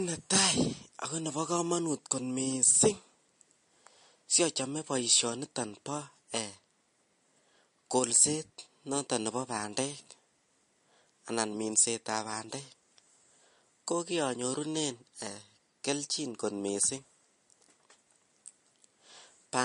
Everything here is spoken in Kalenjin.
netai ako Nebo kamanut ko mising simachome baishoniton ba kolset niton Nebo bandek anan minset ab bandek kokianyorunen kelchin kot mising